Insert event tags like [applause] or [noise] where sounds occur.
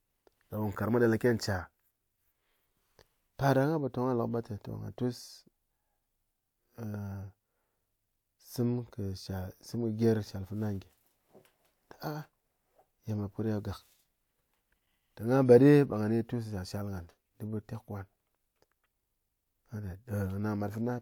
ko nkarng mwa ɗel ke ncha, par ɗa ghan po tong ɓe lok ɓe nte toh gha tus [hesitation] sɨm kɨ shal sɨm gɨer kɨ shal fana nyi, ghán nté a'a ye me ɗo putɗe gak, te gha bad ɗi be gha ni tus shak shal ghan dubu tekwan, gha nang mat fana